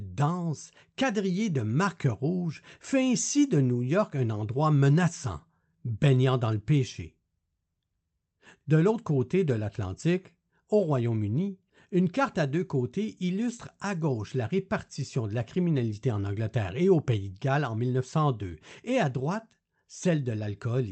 dense, quadrillée de marques rouges, fait ainsi de New York un endroit menaçant, baignant dans le péché. De l'autre côté de l'Atlantique, au Royaume-Uni, une carte à deux côtés illustre à gauche la répartition de la criminalité en Angleterre et au Pays de Galles en 1902, et à droite, celle de l'alcoolisme.